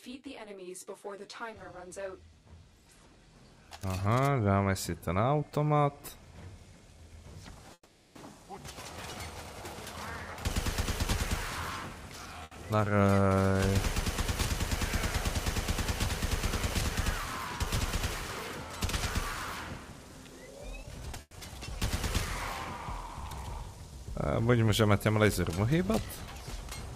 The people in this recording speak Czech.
defeat the enemies before the timer runs out. Aha, dáme si ten automat. Na kraj. Bądź możemy tym laserem uchybać?